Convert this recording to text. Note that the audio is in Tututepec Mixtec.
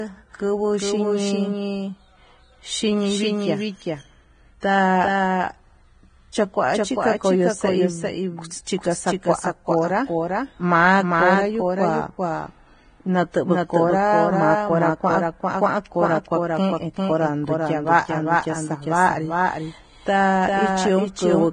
kuvuu xhiñi xhilivikia, ta'a kakua chikakoyo xeí chika xakua konrá makonra yuu kua natunru konra makonra kuan, kuan konra maken konrá anduchia va'a andukia xavanrí, ta'a ichi uun kovo